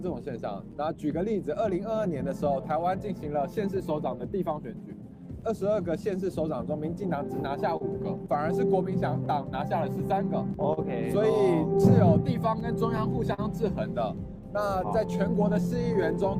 这种现象。那举个例子，二零二二年的时候，台湾进行了县市首长的地方选举，二十二个县市首长中，民进党只拿下五个，反而是国民党拿下了十三个。OK，所以是有地方跟中央互相制衡的。那在全国的市议员中，